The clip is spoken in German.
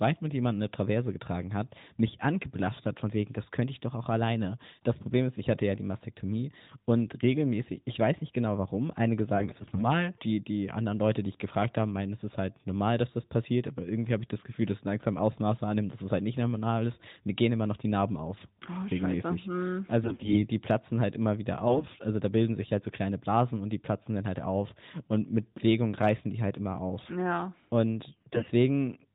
zweit mit jemandem eine Traverse getragen hat, mich angeblafft hat von wegen, das könnte ich doch auch alleine. Das Problem ist, ich hatte ja die Mastektomie und regelmäßig, ich weiß nicht genau warum, einige sagen, es ist normal, die, die anderen Leute, die ich gefragt habe, meinen, es ist halt normal, dass das passiert, aber irgendwie habe ich das Gefühl, dass es langsam Ausmaße annimmt, dass es halt nicht normal ist. Mir gehen immer noch die Narben auf, oh, regelmäßig. Scheiße. Hm. Also die, die platzen halt immer wieder auf, also da bilden sich halt so kleine Blasen und die platzen dann halt auf und mit Bewegung reißen die halt immer auf auf. Ja. Und deswegen